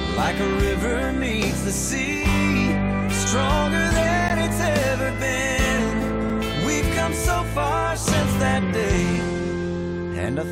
Like a river meets the sea Stronger than it's ever been We've come so far since that day And I